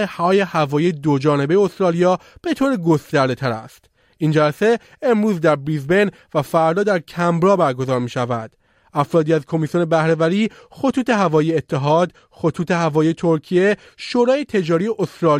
های هوایی دوجانبه استرالیا به طور گسترده تر است این جلسه امروز در بریزبن و فردا در کمبرا برگزار می شود. افرادی از کمیسیون بهرهوری خطوط هوایی اتحاد خطوط هوایی ترکیه شورای تجاری استرالیا